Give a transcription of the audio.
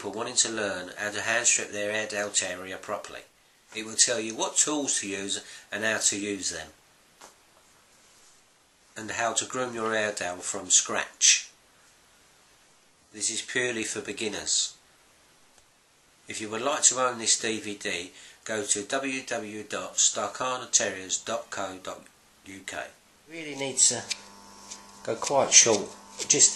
wanting to learn how to hand strip their Airedale Terrier properly. It will tell you what tools to use and how to use them, and how to groom your Airedale from scratch. This is purely for beginners. If you would like to own this DVD, go to www.starcanaterriers.co.uk. Really need to go quite short just